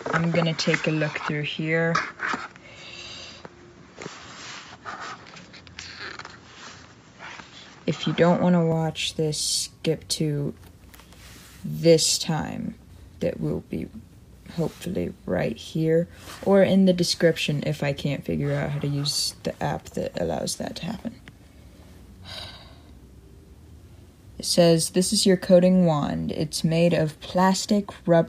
I'm gonna take a look through here if you don't want to watch this skip to this time that will be hopefully right here or in the description if I can't figure out how to use the app that allows that to happen says this is your coding wand. It's made of plastic, rubber,